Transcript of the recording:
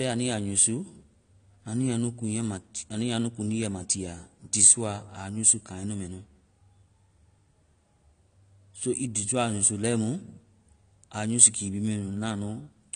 pɛ anu ya usu. Anu ya nu kuŋɛ ma-anu ya nu kuŋdiiɛ ma tiiɛ a. Diisua aa usu kaŋ nu mɛ nu. So i diisua usu lɛimu, a yusu kiiɛ nu mɛ nu na nu